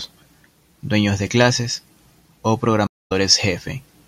"dueños de clases" o "programadores jefe".